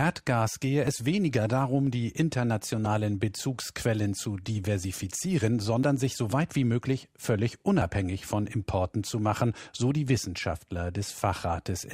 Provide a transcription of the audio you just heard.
Erdgas gehe es weniger darum, die internationalen Bezugsquellen zu diversifizieren, sondern sich so weit wie möglich völlig unabhängig von Importen zu machen, so die Wissenschaftler des Fachrates